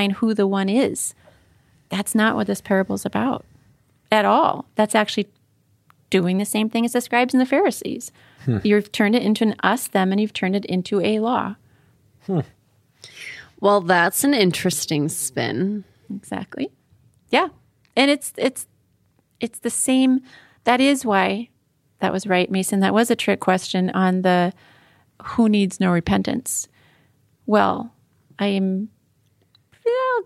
who the one is. That's not what this parable is about at all. That's actually doing the same thing as the scribes and the Pharisees. Hmm. You've turned it into an us them and you've turned it into a law. Hmm. Well, that's an interesting spin. Exactly. Yeah. And it's it's it's the same that is why that was right, Mason. That was a trick question on the who needs no repentance. Well, I am I'll